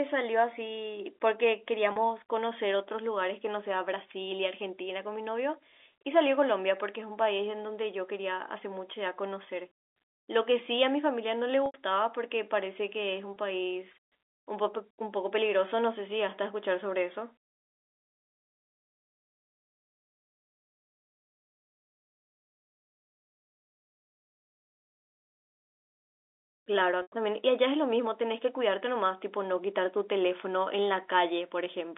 salió así porque queríamos conocer otros lugares que no sea Brasil y Argentina con mi novio y salió Colombia porque es un país en donde yo quería hace mucho ya conocer. Lo que sí a mi familia no le gustaba porque parece que es un país un poco, un poco peligroso, no sé si hasta escuchar sobre eso. Claro, también. Y allá es lo mismo, tenés que cuidarte nomás, tipo no quitar tu teléfono en la calle, por ejemplo,